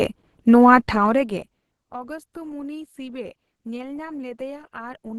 ᱱᱚᱣᱟ ᱴᱷᱟᱣ ᱨᱮᱜᱮ ᱚᱜᱚᱥᱛᱚ ᱢᱩᱱᱤ ᱥᱤᱵᱮ ᱧᱮᱞᱧᱟᱢ ᱞᱮᱫᱮᱭᱟ ᱟᱨ